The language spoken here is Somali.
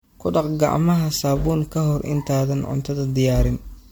Ku dhaq gacmaha saabuun ka hor intaadan cuntada diyaarin.